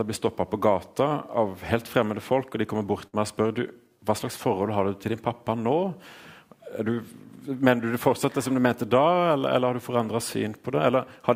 jeg blir stoppa på gata av helt fremmede folk, og de kommer bort til meg og spør du, hva slags forhold har du til din pappa nå. Du, mener du det fortsetter som du mente da, eller, eller har du forandra syn på det? Eller har